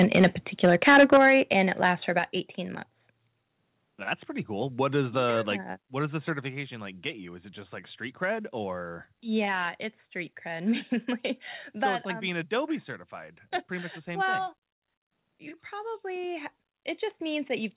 in a particular category, and it lasts for about 18 months. That's pretty cool. What does the yeah. like what does the certification like get you? Is it just like street cred or Yeah, it's street cred mainly. but, so it's like um, being Adobe certified. It's pretty much the same well, thing. You probably it just means that you've